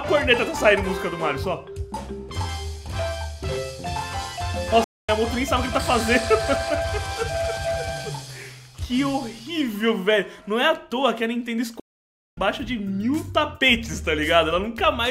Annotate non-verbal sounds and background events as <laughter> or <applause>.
corneta tá saindo música do Mario, só. Nossa, minha moto nem sabe o que ele tá fazendo. <laughs> que horrível horrível, velho. Não é à toa que a Nintendo escondeu debaixo de mil tapetes, tá ligado? Ela nunca mais